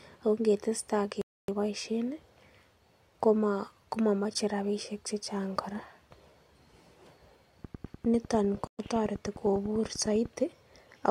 ak ngetestai koboisien ko mamamche rabisiek chechang kora ,niton kotereti kobur zaidi ak